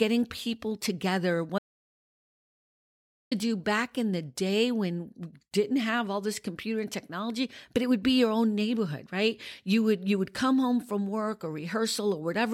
getting people together once to do back in the day when we didn't have all this computer and technology, but it would be your own neighborhood, right? You would, you would come home from work or rehearsal or whatever